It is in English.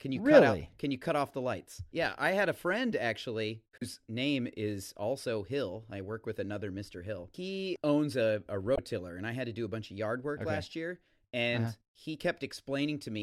can you really? cut out, can you cut off the lights? Yeah, I had a friend actually whose name is also Hill. I work with another Mr. Hill. He owns a, a rototiller, and I had to do a bunch of yard work okay. last year. Uh-huh. and uh-huh. he kept explaining to me